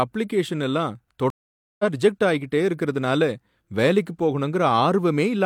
அப்ளிகேஷனெல்லாம் reject ஆயிகிட்டே இருக்கறதுனால வேலைக்கு போகணுங்கிற ஆர்வமே